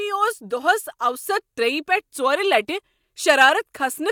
اوس دۄہس اوسط ترٛیِہ پیٹھہٕ ژورِ لٹِہ شرارت کھسنہٕ